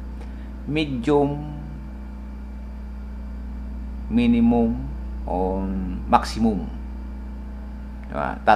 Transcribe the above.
Medium, minimum, o maximum. Diba?